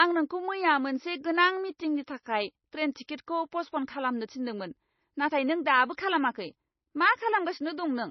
आं नोंखौ मैया मोनसे गोनां मिटिंनि थाखाय ट्रेन टिकेटखौ पस्टप'न खालामनो थिन्दोंमोन, नाथाय नों दाबो खालामाखै, मा खालामगासिनो दं नों?